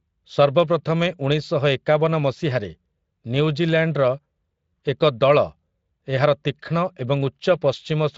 ସର୍ବପ୍ରଥମେ ଉଣେଇଶଶହଏକାବନ ମସିହାରେ ନ୍ୟୁଜିଲ୍ୟାଣ୍ଡର ଏକ ଦଳ ଏହାର ତୀକ୍ଷ୍ଣ ଏବଂ ଉଚ୍ଚ ପଶ୍ଚିମ